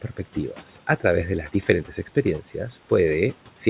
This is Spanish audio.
perspectivas a través de las diferentes experiencias puede